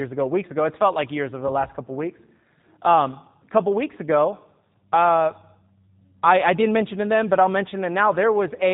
years ago, weeks ago. It's felt like years over the last couple weeks. Um, a couple weeks ago, uh, I, I didn't mention it then, but I'll mention it now. There was